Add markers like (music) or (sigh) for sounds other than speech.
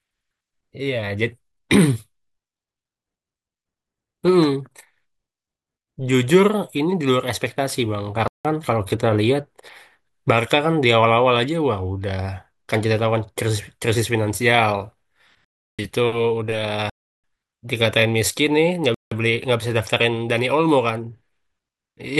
Iya, jadi (clears throat) Jujur, ini di luar ekspektasi bang, karena kan kalau kita lihat Barca kan di awal-awal aja wah udah kan kita tahu kan krisis, krisis finansial, itu udah dikatain miskin nih, nggak beli, nggak bisa daftarin Dani Olmo kan, (laughs) iya,